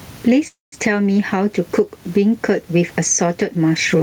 please tell me how to cook Beancurd with Assorted Mushrooms